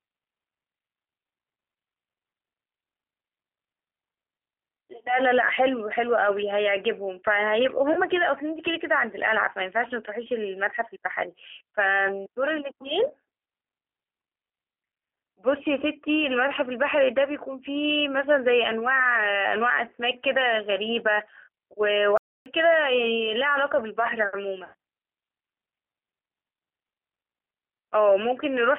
لا لا لا حلو حلو قوي هيعجبهم فهيبقوا هما كده اصل انت كده كده عند القلعه فما ينفعش ما تروحيش المتحف البحري فنزور الاثنين بصي يا ستي المتحف البحري ده بيكون فيه مثلا زي انواع انواع اسماك كده غريبه و- وحاجات كده يعني لها علاقه بالبحر عموما اه ممكن نروح